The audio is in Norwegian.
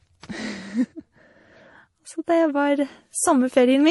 Så det var sommerferien min.